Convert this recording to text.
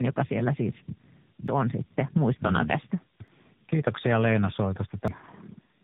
joka siellä siis, on sitten muistona mm. tästä. Kiitoksia Leena soitosta. Tämä oli